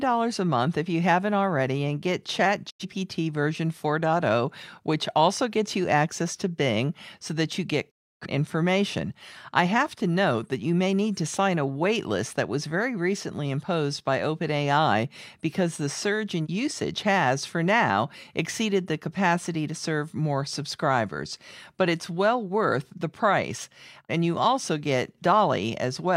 $20 a month if you haven't already and get Chat GPT version 4.0, which also gets you access to Bing so that you get information. I have to note that you may need to sign a waitlist that was very recently imposed by OpenAI because the surge in usage has for now exceeded the capacity to serve more subscribers, but it's well worth the price. And you also get DALL-E as well